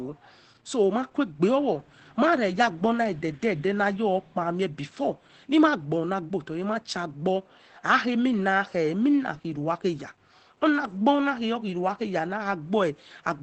So mai quebe yowo mare yele agbo mai de'de before wi ma bailagbo ontore masha agbo aiyo emina kheaiwa geh ya, aigbo luwa yona naro